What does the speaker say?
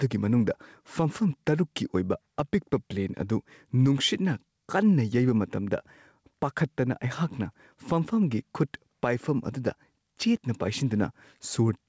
ꯑꯗꯨꯒꯤ ꯃꯅꯨꯡꯗ ꯐꯝꯐꯝ ꯶ꯀꯤ ꯑꯣꯏꯕ ꯑꯄꯤꯛꯄ ꯄ꯭ꯂꯦꯟ ꯑꯗꯨ ꯅꯨꯡꯁꯤꯠꯅ ꯀꯟꯅ ꯌꯩꯕ ꯃꯇꯝꯗ ꯄꯥꯈꯠꯇꯅ ꯑꯩꯍꯥꯛꯅ ꯐꯝꯐꯝꯒꯤ ꯈꯨꯠ-ꯄꯥꯏꯐꯝ ꯑꯗꯨꯗ ꯆꯦꯠꯅ ꯄꯥꯏꯁꯤꯟꯗꯨꯅ ꯁꯣꯔ